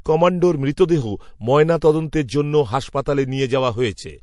কমাণ্ডোর মৃতদেহ, ময়না তদন্তের জন্য, হাসপাতালে নিয়ে যাওয়া হয়েছে